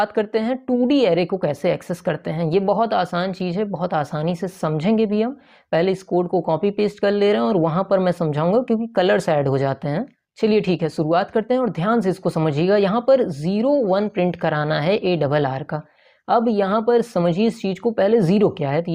बात करते हैं टू डी एरे को कैसे एक्सेस करते हैं ये बहुत आसान चीज़ है बहुत आसानी से समझेंगे भी हम पहले इस कोड को कॉपी पेस्ट कर ले रहे हैं और वहाँ पर मैं समझाऊंगा क्योंकि कलर्स ऐड हो जाते हैं चलिए ठीक है शुरुआत करते हैं और ध्यान से इसको समझिएगा यहाँ पर ज़ीरो वन प्रिंट कराना है ए डबल आर का अब यहाँ पर समझिए इस चीज़ को पहले ज़ीरो क्या है तो